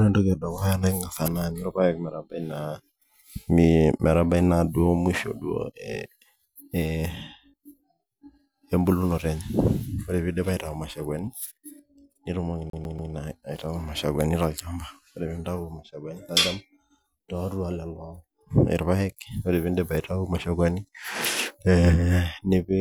entoki naa ingas aanyu irpayek metabai musho embulunoto enye aa taa mitayu imashakuani ore ake piidip nitayu inaduo mashakuani nipik